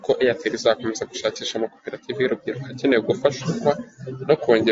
ko Airtel izakomeza gushakisha amakoperative y’urubyiruko akenewe gufashwa no kongererwa